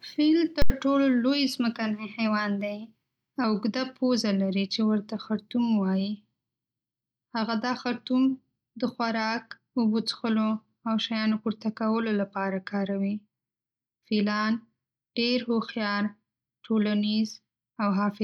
فیل تر ټولو لوی ځمکنی حیوان دی، او اوږده پوزه لري چې ورته خرطوم وايي. هغه دا خرطوم د خوراک، اوبو څښلو، او شیانو پورته کولو لپاره کاروي. فیلان ډېر هوښیار، ټولنیز او